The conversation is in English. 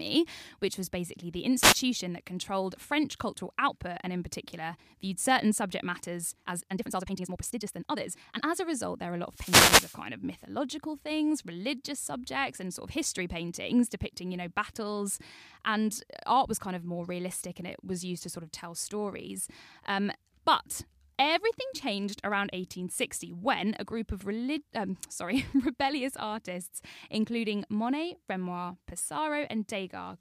which was basically the institution that controlled French cultural output and, in particular, viewed certain subject matters as and different styles of painting as more prestigious than others. And as a result, there are a lot of paintings of kind of mythological things, religious subjects, and sort of history paintings depicting, you know, battles. And art was kind of more realistic and it was used to sort of tell stories. Um, but Everything changed around 1860 when a group of relig- um, sorry, rebellious artists, including Monet, Renoir, Pissarro, and Degas,